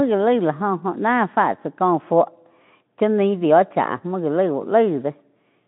gá laig la óh jo náh fá tsá có fuo chá nai dio chá muo gá laig úh laig dóh.